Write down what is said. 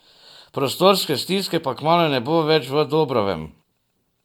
Prostorske stiske pa kmalu ne bo več v Dobrovem.